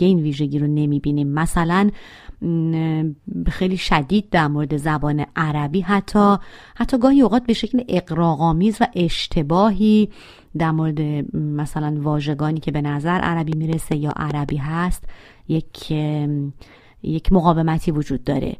این ویژگی رو نمیبینیم مثلا خیلی شدید در مورد زبان عربی حتی حتی گاهی اوقات به شکل اقراغامیز و اشتباهی در مورد مثلا واژگانی که به نظر عربی میرسه یا عربی هست یک یک مقاومتی وجود داره